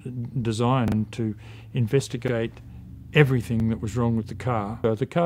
designed to investigate everything that was wrong with the car. Uh, the cars